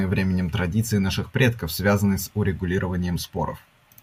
временем традиции наших предков, связанные с урегулированием споров.